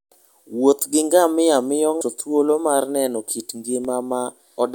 Wuoth gi ngamia miyo thuolo mar neno kit ngima ma